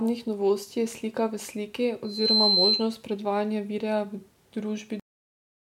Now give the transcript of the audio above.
novosti je slika v sliki oziroma možnost predvajanja videa v družbi